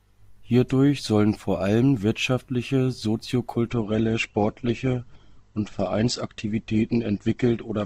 Hierdurch sollen vor allem wirtschaftliche, sozio-kulturelle, sportliche und Vereins-Aktivitäten entwickelt oder